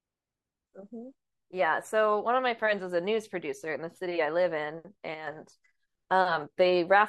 Mhm. Yeah. So one of my friends is a news producer in the city I live in, and um, they